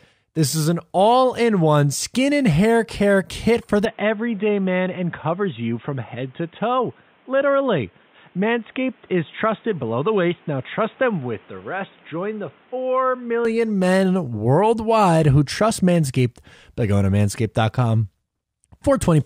This is an all in one skin and hair care kit for the everyday man and covers you from head to toe. Literally. Manscaped is trusted below the waist. Now trust them with the rest. Join the 4 million men worldwide who trust Manscaped by going to manscaped.com for 20%